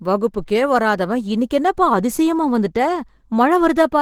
வகுப்புக்கே வராதவன் இன்னிக்கு என்னப்பா அதிசயமா வந்துட்டே... மழை வருதா